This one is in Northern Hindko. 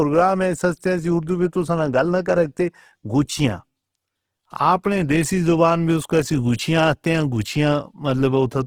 پروگرام ہے سستے، اسی اردو بھی توسانا گل نہ کرکتے۔ گچیاں آپ نے دیسی زبان بھی اس کو ایسی گچیاں اتیاں گچیاں مطلب اتھا